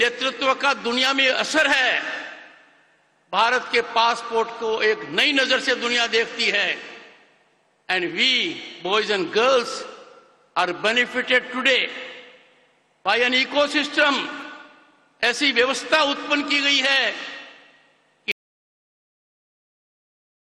नेतृत्व का दुनिया में असर है भारत के पासपोर्ट को एक नई नजर से दुनिया देखती है and we boys and girls are benefited today by an ecosystem ऐसी व्यवस्था उत्पन्न की गई है कि